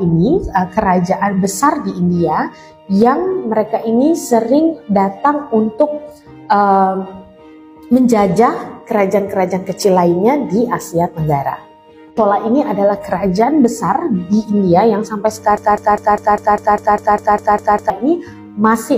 ini eh, kerajaan besar di India yang mereka ini sering datang untuk eh, menjajah kerajaan-kerajaan kecil lainnya di Asia Tenggara. Chola ini adalah kerajaan besar di India yang sampai sekarang ini masih